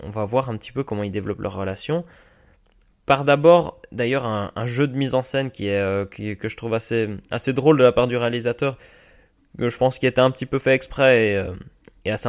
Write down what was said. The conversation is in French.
on va voir un petit peu comment ils développent leur relation par d'abord d'ailleurs un, jeu de mise en scène qui est, euh, que je trouve assez, drôle de la part du réalisateur, que je pense qu'il était un petit peu fait exprès et, euh, assez